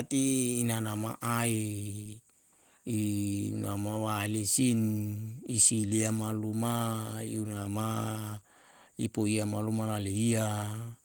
berari i nana ma ai i nama waele sin isilia maluma iuna ma i puia maluma laleia